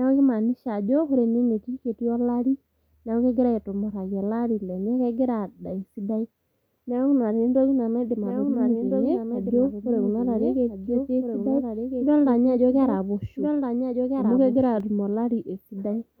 Niaku kimaanisha ajo ore ene wueji netii naa ketii olari, neaku kegira aitumuraki ele ari lenye niaku kegira adaa esidai. Niaku ina naa entoki naidim atolimu tene ajo ore kuna tare ketii esidai , idolita ninye ajo keraposho amu kegira atum olari esidai